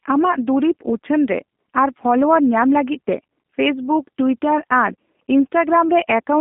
ᱟᱢᱟᱜ ᱫᱩᱨᱤᱵᱽ ᱩᱪᱷᱟᱹᱱ ᱨᱮ ᱟᱨ ᱯᱷᱚᱞᱳᱣᱟᱨ ᱧᱟᱢ ᱞᱟᱹᱜᱤᱫ ᱛᱮ ᱯᱷᱮᱥᱵᱩᱠ, ᱴᱩᱭᱴᱟᱨ ᱟᱨ ᱤᱱᱥᱴᱟᱜᱨᱟᱢ ᱨᱮ ᱮᱠᱟᱣᱩᱱᱴ